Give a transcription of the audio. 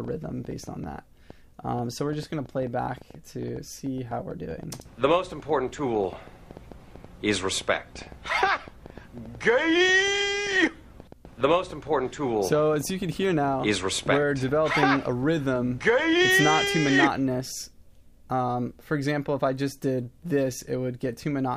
rhythm based on that. Um, so we're just going to play back to see how we're doing. The most important tool is respect. Ha! Gay! the most important tool. So as you can hear now, is respect. We're developing a rhythm. it's not too monotonous. Um, for example, if I just did this, it would get too